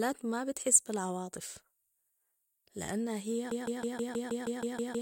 ما بتحس بالعواطف لانها هي